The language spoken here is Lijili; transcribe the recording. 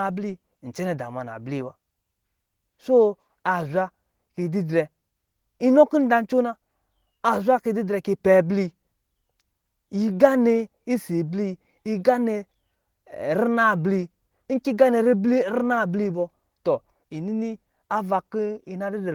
abli yi, nyi cɛnɛ damuwa nna bli yi a. Soo, aa zwa kii didrɛ, inɔ kɔ̄ n da ncoo na, a zwa kii didrɛ ki yi pɛ bliiyi, yi gaanɛ iseɛ blii yi, yi gaanɛ rinna bli yi, nki yi gaane ribli, n rinaa bli yi bɔ, tɔ nyi nini ava kɔ̄ yi na didrɛ